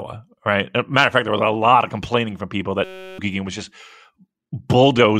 Noah, right? Uh, matter of fact, there was a lot of complaining from people that Suzuki Gun was just bulldozing